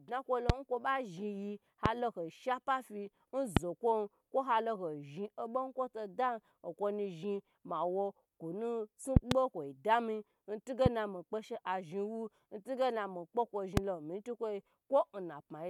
dnako lom n kobe zhni yii halo ho she pafi n zokum kohalo hozhni bo kotodam okwonu zhni mawo kunu snubo ku dami n tugana mi kpa she azhni n wu n tugana mi kpa zhnilo n miyi tukoi kona pma